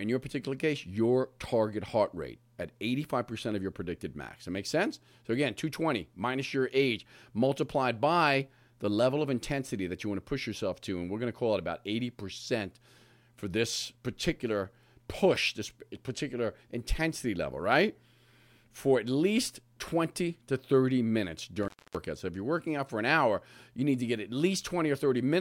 in your particular case, your target heart rate at 85% of your predicted max. That makes sense? So again, 220 minus your age multiplied by the level of intensity that you want to push yourself to. And we're going to call it about 80% for this particular push, this particular intensity level, right? For at least 20 to 30 minutes during workout. So if you're working out for an hour, you need to get at least 20 or 30 minutes